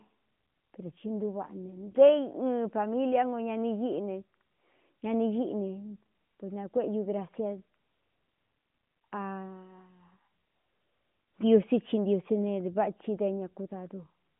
é perō ti ntúvaꞌa ne ndéi ɨɨn familiá nko ñan ꞌeña ni xíꞌi ne penākuéꞌñú gracia andiusí ci ntiusé neváchi d ña kudadu